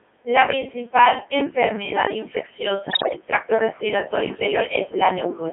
La principal enfermedad infecciosa del tracto respiratorio inferior es la neumonía.